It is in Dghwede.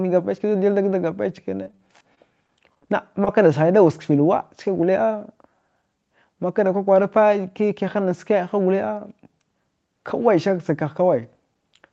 gabɗai chkine zud dilda gda gamɗai chkine na nakada sghaida wazkfi lwa ska gole makkada kwakwara ee kiha nachske hagole kawai selkasag kagh kawai